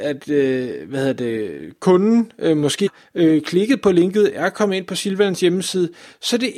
at øh, hvad hedder det, kunden øh, måske øh, klikket på linket, er kommet ind på Silvans hjemmeside, så det er det